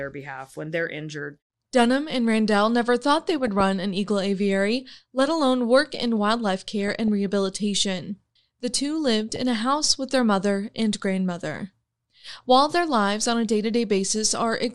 their behalf when they're injured. Dunham and Randell never thought they would run an eagle aviary, let alone work in wildlife care and rehabilitation. The two lived in a house with their mother and grandmother. While their lives on a day to day basis are